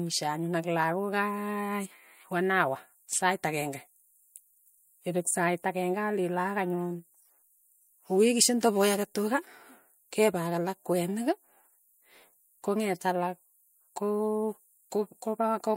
anyun ak lakokaiii, wan hawa, sait akenge, yepek sait akeng'e alei laak anyun, okeer is sintopoyake tuka kepe ak alak kwenik, kong'et alak ko- kop kopa